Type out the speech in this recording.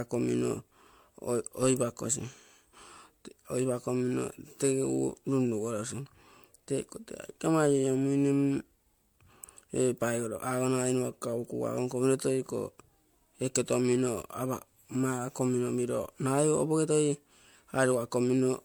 lakagakomino oipakosi. Oipakomino tege egu runrugorosi tee aike ama in-iomuine mm ee paigoroga nagai kakauo kuga nkomino toi iko eketomino makomino miro nagai opoge toi arugakomino